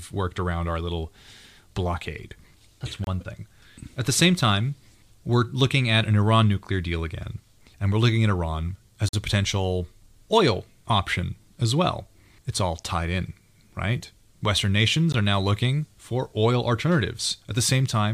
worked around our little blockade. That's one thing. At the same time, we're looking at an Iran nuclear deal again, and we're looking at Iran as a potential oil option as well. It's all tied in, right? Western nations are now looking for oil alternatives. At the same time,